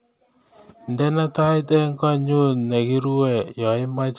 Indene tait eng koonyu negirue yoimache